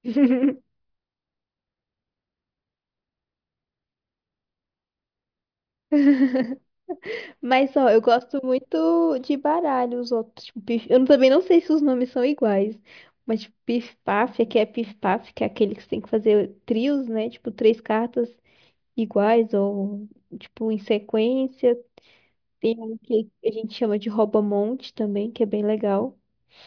Mas, ó, eu gosto muito de baralho, os outros. Tipo, pif... Eu não- também não sei se os nomes são iguais. Mas, tipo, pif-paf, aqui é pif-paf, que é aquele que você tem que fazer trios, né? Tipo, três cartas iguais ou, tipo, em sequência. Tem um que a gente chama de rouba-monte também, que é bem legal.